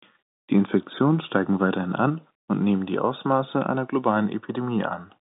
Die Infektionen steigen weiterhin an und nehmen die Ausmaße einer globalen Epidemie an.